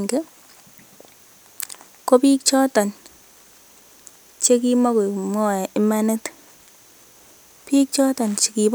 ko biik choton chekimokomwoe imanit biik choton